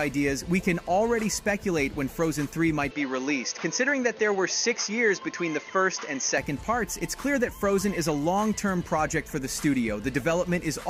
ideas, we can already speculate when Frozen 3 might be released, considering that there there were six years between the first and second parts, it's clear that Frozen is a long-term project for the studio. The development is